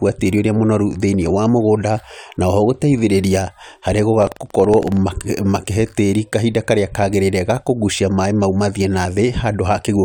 tĩri ũrĩa mũnoru thĩ-inĩ wa mũgũnda, na oho gũteithĩrĩria harĩ gũgakorwo magĩ makĩhe tĩri kahinda karĩa kagĩrĩire ga kũgucia maĩ mau mathiĩ nathĩ handũ ha kĩguo